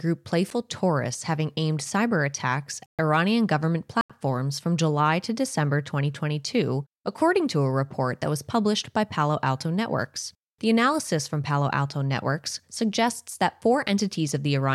group Playful Taurus having aimed cyber attacks Iranian government platforms from July to December 2022, according to a report that was published by Palo Alto Networks. The analysis from Palo Alto Networks suggests that four entities of the